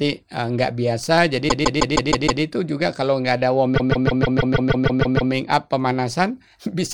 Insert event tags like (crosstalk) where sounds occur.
nanti uh, nggak biasa, jadi itu juga kalau nggak ada warming up pemanasan (laughs) bisa